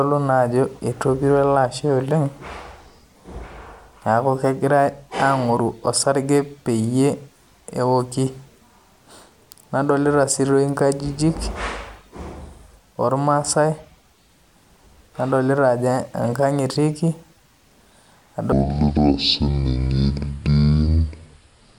naa ajo etopiro oleng neaku kegirai angoru osarge peyie eoki nadolita si toi nkajijik ormasaai adolita ajo enkang etii adolita